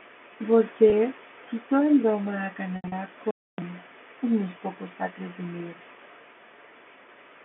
Voltaire, citó en broma a Canadá como "unos pocos acres de nieve".